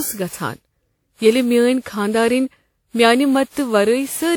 گژھان ییٚلہ میٛٲنۍ خانٛداریٚنۍ میانہ مدتہٕ ورٲے سٲرٕیہ